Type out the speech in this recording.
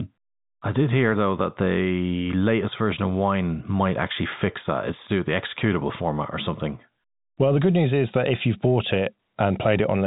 I did hear though that the latest version of Wine might actually fix that. It's to do the executable format or something. Well, the good news is that if you've bought it and played it on